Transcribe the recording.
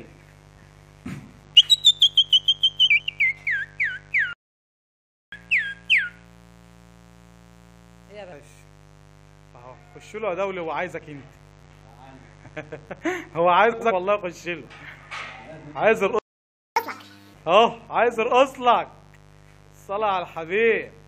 ايه يا باشا اهو خش له يا دولي وعايزك انت هو عايزك والله يخش له عايز يرقص لك اهو عايز يرقص لك الصلاه على الحبيب